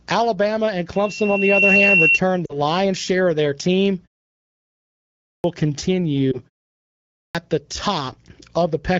Alabama and Clemson, on the other hand, return the lion's share of their team, will continue at the top of the pecking